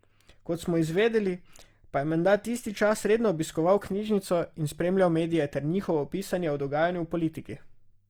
Kot smo izvedeli, pa je menda tisti čas redno obiskoval knjižnico in spremljal medije ter njihovo pisanje o dogajanju v politiki.